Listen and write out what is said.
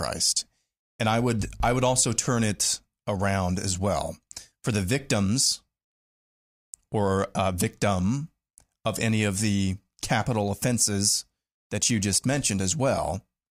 Christ. And I would, I would also turn it around as well. For the victims or uh, victim of any of the capital offenses that you just mentioned as well,